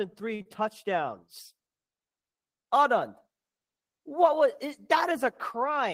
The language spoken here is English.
and three touchdowns. Anand, what was that is a crime.